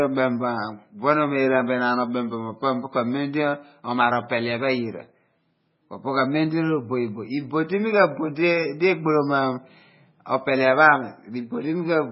obem bo, baen omeeraam bo enaan obem bo mo opo ku amen mo omar bo opelia pho ayira ku opo ku amen di reboh iboh iboh di mi raboh di egbolomaam opelia pho aami r'iboh di mi ka